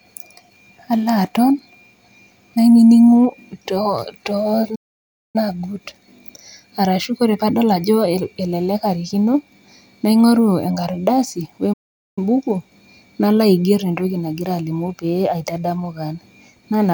Alo aton nainingu to tolakut arashu tanadol ajo elelek arikino, naingoru enkardasi wembuku naiger entoki nagira alimu paitadamu kewon